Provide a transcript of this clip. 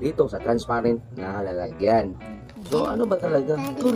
dito sa transparent na lalagyan. So ano ba talaga? Curious